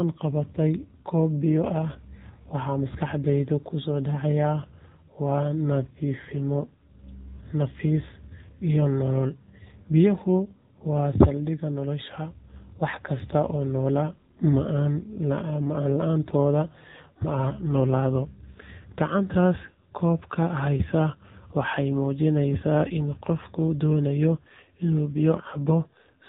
qabatay koob biyo ah, waxa maskaxda ku soo dhacaya waa nadiifnimo, nafis, iyo nolol. Biyaha waa saldhigga nolosha, wax kasta oo noolna ma’aan la’aantood ma noolaado. Gacantaas koobka haysa waxay muujinaysaa in qofku doonayo inuu biyo cabo